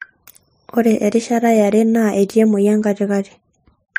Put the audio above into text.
Ore erishata yare naa etii emoyian katikati.